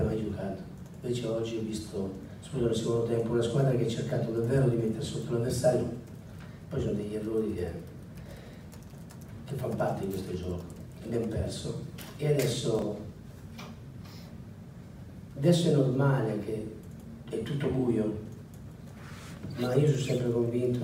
mai giocato, invece oggi ho visto sono nel secondo tempo una squadra che ha cercato davvero di mettere sotto l'avversario, poi sono degli errori che, che fanno parte di questo gioco, abbiamo perso e adesso, adesso è normale che è tutto buio, ma io sono sempre convinto